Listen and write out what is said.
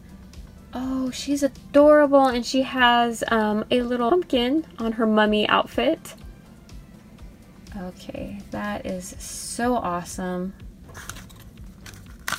Oh, she's adorable. And she has um, a little pumpkin on her mummy outfit. Okay, that is so awesome.